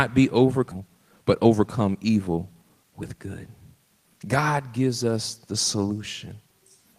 be overcome but overcome evil with good. God gives us the solution.